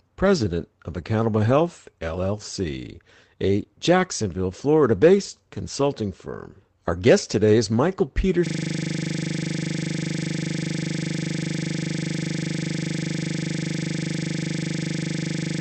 President of Accountable Health, LLC, a Jacksonville, Florida based consulting firm. Our guest today is Michael Petersen, is